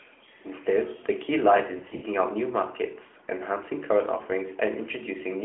instead the key lies in seeking out new markets enhancing current offerings and introducing